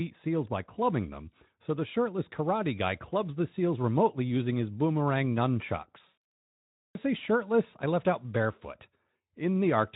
seals by clubbing them, so the shirtless karate guy clubs the seals remotely using his boomerang nunchucks. say shirtless? I left out barefoot. In the Arctic